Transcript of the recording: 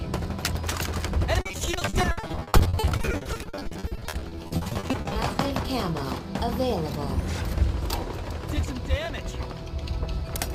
Enemy shields down! Active Camo, available.